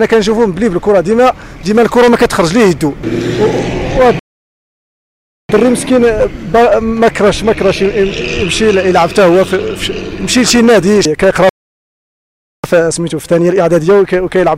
كنشوفو مبلي بالكره ديما ديما الكره ما كتخرج ليه يدو والدري مسكين ما كرهش ما كرهش يمشي يلعب حتى هو يمشي لشي نادي كيقرا سميتو في الثانيه الاعداديه وكيلعب